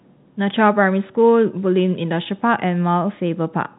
Nan Chiau Primary School Bulim Industrial Park and Mount Faber Park